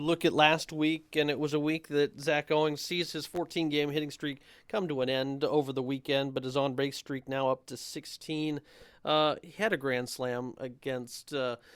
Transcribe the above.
look at last week, and it was a week that Zach Owings sees his 14 game hitting streak come to an end over the weekend, but his on base streak now up to 16. Uh, he had a grand slam against. Uh,